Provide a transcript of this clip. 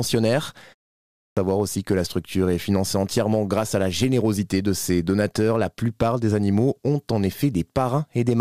pensionnaires. savoir aussi que la structure est financée entièrement grâce à la générosité de ses donateurs. La plupart des animaux ont en effet des parrains et des